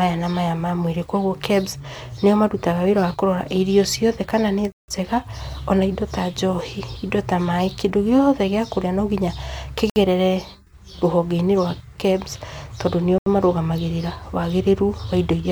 maya na maya ma mwĩrĩ. Kwoguo KEBS nĩo marutaga wĩra wa kũrora irio ciothe kana nĩ njega, o na indo ta njohi, indo ta maaĩ, kĩndũ gĩothe gĩa kũrĩa no nginya kĩgerere rũhonge-inĩ rwa KEBS tondũ nĩo marũgamagĩrĩra wagĩrĩru wa indo iria